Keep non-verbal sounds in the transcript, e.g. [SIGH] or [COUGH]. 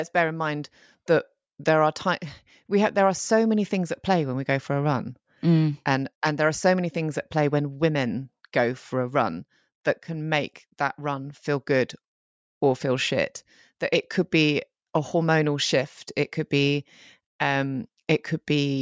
let's bear in mind that there are time [LAUGHS] we have there are so many things at play when we go for a run, mm. and and there are so many things at play when women go for a run that can make that run feel good or feel shit. That it could be a hormonal shift. It could be, um, it could be